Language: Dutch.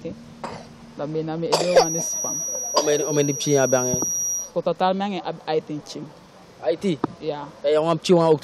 da mi na mi ede wan spam o me o me ya bangen ko total mangi ab aitin chim Haiti? Ya. Yeah. Yang amchi wan